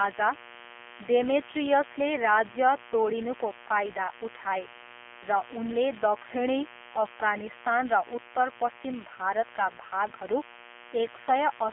राजा, डेमेट्रियसले राज्य तोडिनुको फायदा उठाए, र उनले दक्षिणी अफगानिस्तान र उत्तरपश्चिम भारतका भागहरू एक सय